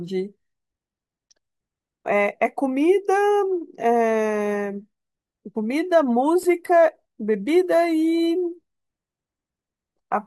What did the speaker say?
de... É, é comida, é, Comida, música, bebida e a